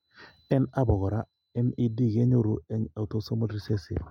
En abo kora, MED kenyoru en autosomal recessive